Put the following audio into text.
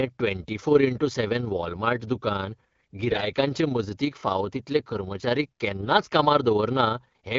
twenty four into seven Walmart दुकान गिरायकांचे मजतीक फावो तितले कर्मचारी केन्नाच कामार दवरना, हें